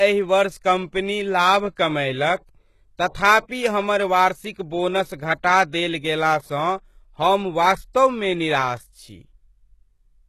एहि वर्ष कम्पनी लाभ कमएलक तथापि हमर वार्षिक बोनस घटा देल गेलासँ हम वास्तवमे निराश छी।